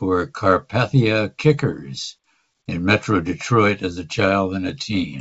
for the Carpathia Kickers in Metro Detroit as a child and teen.